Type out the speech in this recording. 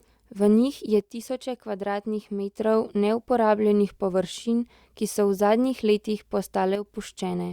V njih je tisoče kvadratnih metrov neuporabljenih površin, ki so v zadnjih letih postale opuščene.